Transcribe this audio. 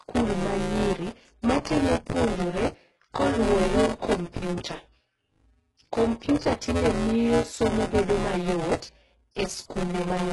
skul manyiri matemo puonjore koluwo yor kompiuta. Komputa tinde miyo somo bedo mayot e skunde